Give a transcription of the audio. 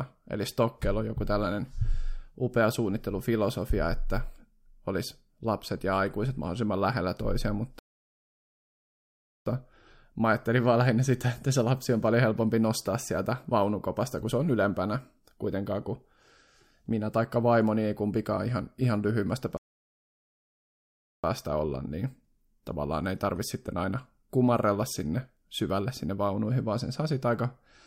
Eli Stockel on joku tällainen upea suunnittelufilosofia, että olisi lapset ja aikuiset mahdollisimman lähellä toisiaan, mutta mä ajattelin vaan lähinnä sitä, että se lapsi on paljon helpompi nostaa sieltä vaunukopasta, kun se on ylempänä kuitenkaan, kun minä taikka vaimoni ei kumpikaan ihan, ihan lyhyimmästä päästä olla, niin tavallaan ei tarvitse sitten aina kumarrella sinne syvälle sinne vaunuihin, vaan sen saa sitten aika